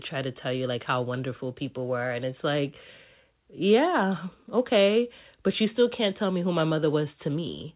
try to tell you like how wonderful people were. And it's like, yeah, okay. But you still can't tell me who my mother was to me